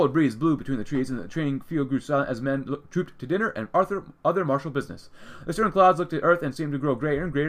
breeze blew between the trees, and the training field grew silent as men trooped to dinner and Arthur, other martial business. The stern clouds looked at earth and seemed to grow greater and greater